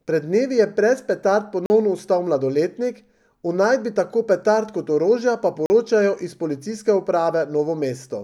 Pred dnevi je brez petard ponovno ostal mladoletnik, o najdbi tako petard kot orožja pa poročajo iz Policijske uprave Novo mesto.